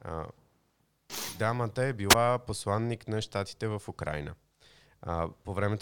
а, дамата е била посланник на щатите в Украина а, по времето